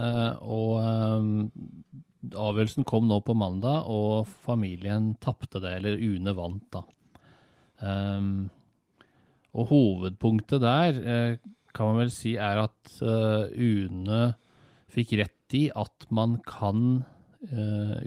Og avgjørelsen kom nå på mandag, og familien tapte det, eller UNE vant, da. og hovedpunktet der kan man vel si er at UNE fikk rett i at man kan